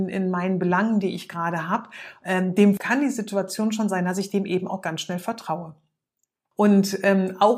in meinen Belangen, die ich gerade habe. Ähm, dem kann die Situation schon sein, dass ich dem eben auch ganz schnell vertraue. Und ähm, auch